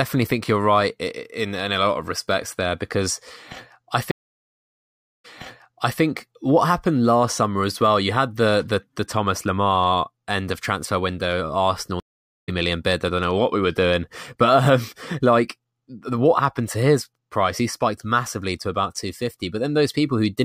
definitely think you're right in, in a lot of respects there because I think what happened last summer as well, you had the, the, the Thomas Lemar end of transfer window, Arsenal million bid. I don't know what we were doing, but um, like what happened to his price? He spiked massively to about 250. But then those people who